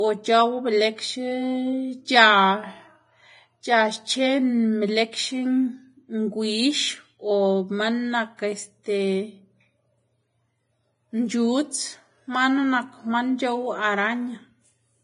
o c̲h̲ow belëkxe c̲h̲a c̲h̲a xcheꞌn belëkxe ngwix o man nak este mc̲h̲uꞌdz manu nak man c̲h̲ow araña.